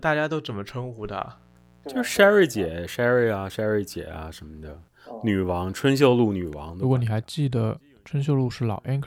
大家都怎么称呼他？就是 Sherry 姐、Sherry 啊、Sherry 姐啊什么的，女王春秀路女王。如果你还记得。春秀路是老 Anchor